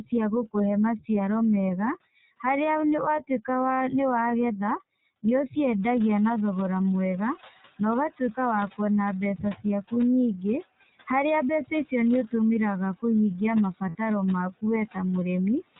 cia gũkũhe maciaro mega, harĩa nĩ watuĩka nĩwagetha, nĩũciendagia na thogora mwega, na ũgatuĩka wa kuona mbeca ciaku nyingĩ, harĩa mbeca icio nĩũtũmĩraga kũhingia mabataro maku we ta mũrĩmi,